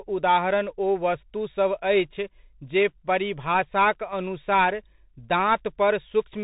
उदाहरण ओ वस्तुसभ अछि जे परिभाषाक अनुसार, दाँत पर